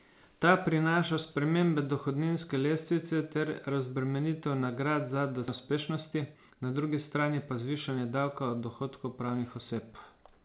Ta prinaša spremembe dohodninske lestvice ter razbremenitev nagrad za uspešnosti, na drugi strani pa zvišanje davka od dohodkov pravnih oseb.